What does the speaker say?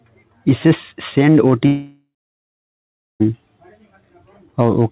इसे सेंड ओ हूँ और ओके